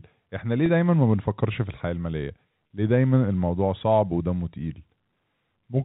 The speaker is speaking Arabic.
احنا ليه دايما ما بنفكرش في الحياه الماليه ليه دايما الموضوع صعب ودمه تقيل ممكن